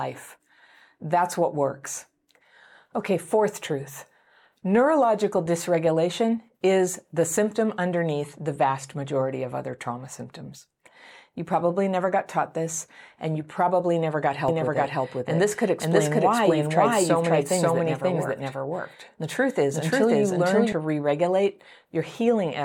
life. That's what works. Okay, fourth truth. Neurological dysregulation is the symptom underneath the vast majority of other trauma symptoms. You probably never got taught this, and you probably never got help with it. And this could explain why you've tried so many things that never worked. The truth is, until you learn to re regulate, your healing